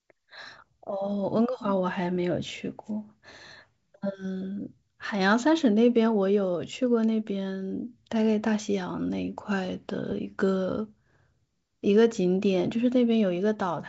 哦，温哥华我还没有去过。嗯，海洋三省那边我有去过，那边大概大西洋那一块的一个一个景点，就是那边有一个岛，